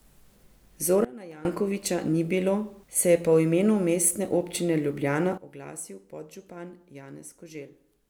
Zorana Jankovića ni bilo, se je pa v imenu Mestne občine Ljubljana oglasil podžupan Janez Koželj.